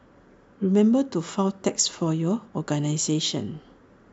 remember to file tax for your organisation